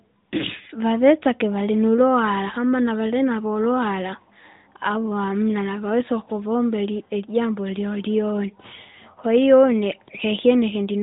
vavesage valinuluhara, kama navelenavo uliuhara, avao amauna navawesa ukuvomberi ilijambo lyolyoni. Kwahiyo une kekyene ikindinokwa